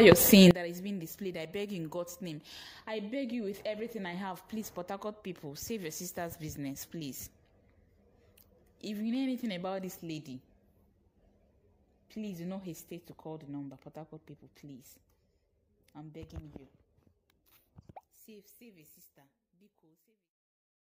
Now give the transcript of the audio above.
you're seeing that is being displayed. I beg in God's name. I beg you with everything I have. Please, Port Harcourt people, save your sister's business, please. If you know anything about this lady, please do not hesitate to call the number. Port Harcourt people, please. I'm begging you. Save, save your sister. Because save